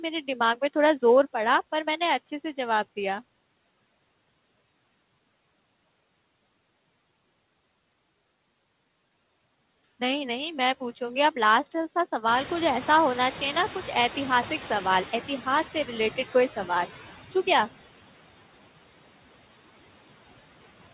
मेरे दिमाग में थोड़ा जोर पड़ा पर मैंने अच्छे से जवाब दिया नहीं नहीं मैं पूछूंगी अब लास्ट सा सवाल कुछ ऐसा होना चाहिए ना कुछ ऐतिहासिक सवाल इतिहास से रिलेटेड कोई सवाल पूछू क्या